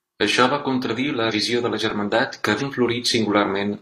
Això va contradir la visió de la Germandat que havien florit singularment